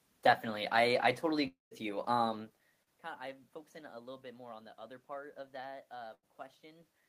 Definitely, I I totally with you. Um, kind of I'm focusing a little bit more on the other part of that um question,